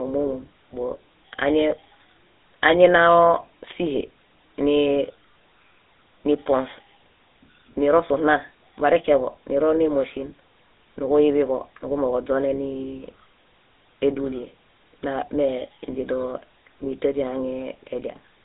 mámomom. Bóo añinaloo síhe nipõs, nirosu. Barekebo niro némaŝin niġuiḃiḃo, nuġumbeġoźoneni édunie. Na- me inźe dómita dihaŋe edial.